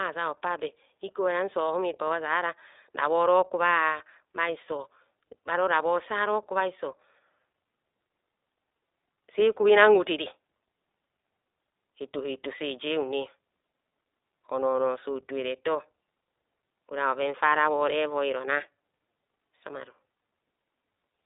bhaja ho pa bur ikobharam so hume ipahbo ozara rabho raku bhahiso bur saroku bhahiso sikubhi nang hotere eto efo seje ahune onor nor so tue retor ora bhove fara bho revoi ona samaru